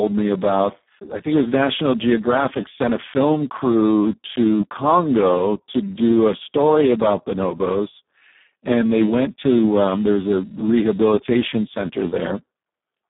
me about. I think it was National Geographic sent a film crew to Congo to do a story about bonobos, and they went to um, there was a rehabilitation center there